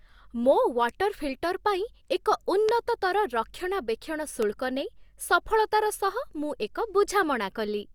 ମୋ water filter ପାଇଁ ଏକ ଉନ୍ନତତର ରକ୍ଷଣାବେକ୍ଷଣ ଶୁଳ୍କ ନେଇ ସଫଳତାର ସହ ମୁଁ ଏକ ବୁଝାମଣା କଲି।